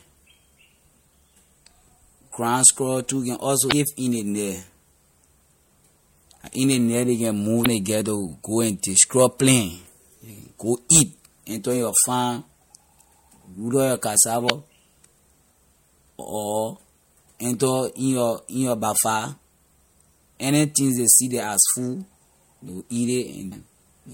ground squirrel can also active in ley night, la in ley night ley can move lay get to go and destroy plant ley can go eat enter your farm root up your cassava or enter in your in your bafa anything ley see the as food ley will eat it and then they